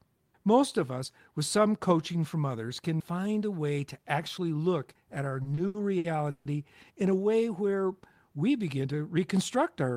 Most of us, with some coaching from others, can find a way to actually look at our new reality in a way where we begin to reconstruct our